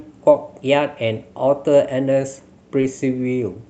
Koh Yat and Arthur Ernest Percival